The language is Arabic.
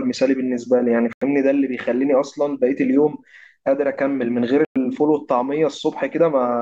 المثالي بالنسبه لي يعني فاهمني ده اللي بيخليني اصلا بقيه اليوم قادر اكمل من غير الفول والطعميه الصبح كده ما